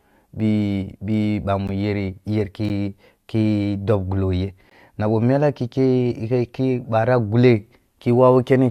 ɓi ɓi ɓamo iyere, iyarki ki dob gulo ye na ɓoh mela bwarah gule ki wawu kare